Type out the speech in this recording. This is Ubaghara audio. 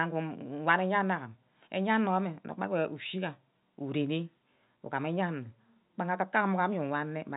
ngup nwan nne mme